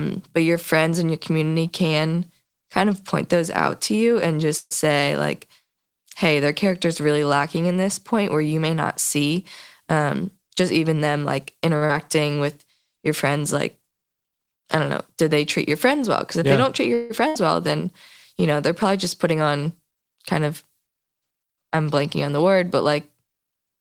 but your friends and your community can kind of point those out to you and just say, like, hey, their character's really lacking in this point where you may not see um, just even them like interacting with your friends. Like, I don't know, did they treat your friends well? Because if yeah. they don't treat your friends well, then, you know, they're probably just putting on kind of, I'm blanking on the word, but like